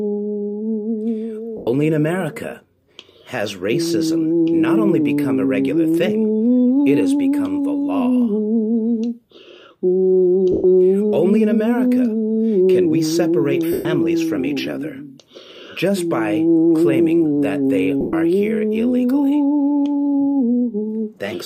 Only in America has racism not only become a regular thing, it has become the law. Only in America can we separate families from each other just by claiming that they are here illegally. Thanks